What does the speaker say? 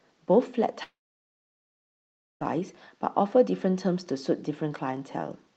both flat size but offer different terms to suit different clientele